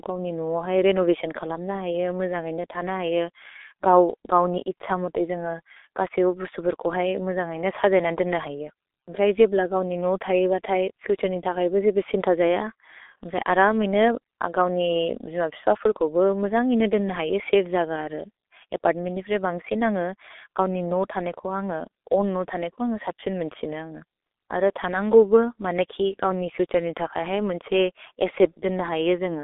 गौ नि नुओन् है, रेनोवतिओन् खलम न है, मुजन्ग् ऐन तन है, गौ नि इत्स मुत इस न्ग कसेवु बुसुबुर्को है, मुजन्ग् ऐन सहजन देन है। भ्रै जिब्ल गौ नि नुओत् है ब थै फुतुरे नि तकै ब जिब्बि सिन्थ जहिअ। म्ब्रै अरम् इन अ गौ नि मुजन्ग् इन देन है, सवे जह्ग अर। अपर्त्मेन्त् निप्रे बन्ग्सिन् नन्ग गौ नि नुओत् हने कुअ न्ग, उन् नुओत् हने कुअ न्ग सप्सिन् म्त्सिन न्ग। अर तनन्गु ब मन कि गौ नि फुतुरे नि तकै है, म्त्से अस्सेत् देन है यज